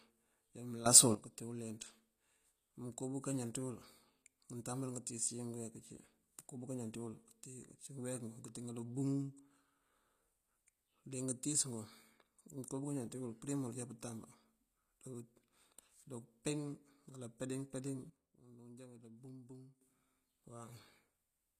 mëlas wul këntee ulenţ. Mënkob kañan ţí wël, ngëtambur ngëntíis ajá nguroon ngun cí, mënkob kañan ţí wël wuncunk ngëyek ngun këntee kaloŋ nganjá buŋ. Dí ngëntíis ngun mënkob kañan ţí wël përim wël ajá pëntamb kandoo píŋ uwala bandíŋ bandíŋ, ngëmënţ ngun já ngun já kënjá buŋ buŋ.